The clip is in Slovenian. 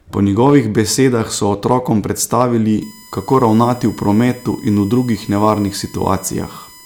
Po njegovih besedah so otrokom predstavili, kako ravnati v prometu in v drugih nevarnih situacijah.